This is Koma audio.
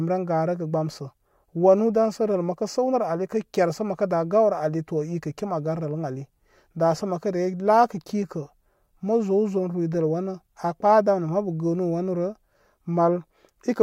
Remren garəgə gbaam sə. wanu dan sə rəl məkə səwnərə ali kə ker sə məkə daa gaw rə ali to ikə' kim aa gar rələ ali. Da sə mə kə ree laakə ki kə mə zowzon rwidəl wanə aa kpaa dam nə, mabu gənənuu wanu rə'. mal, i kə